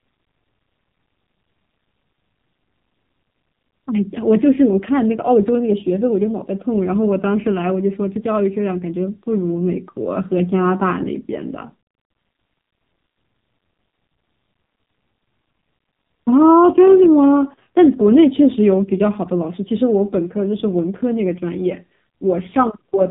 哎呀，我就是我看那个澳洲那个学费，我就脑袋痛。然后我当时来，我就说这教育质量感觉不如美国和加拿大那边的。啊，真的吗？但国内确实有比较好的老师。其实我本科就是文科那个专业，我上过